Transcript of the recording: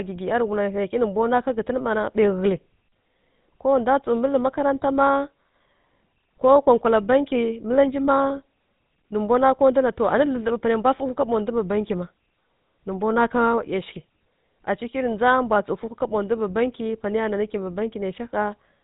gǝggyi ˈyarǝghum tǝghǝna hyi, nǝ mbwa nwa ká ghǝtǝn mma na ɓai ghǝlǝ. Ko wa ndwa tsǝw mǝlǝ makaranta má ko nkwala bankyi mǝla nji má. To nǝ mbwa ká ndu na, to ani dlǝdlǝɓǝ panai mbwa fǝhwi kaɓo mbu mbǝ bankyi ma, nǝ mbwa nwa ka ˈyashi aci hyi rǝ ndza mbwa tsǝw fǝhwi mbu mbǝ bankyi, panai ya nanǝ kimbǝ bankyi naisha ƙha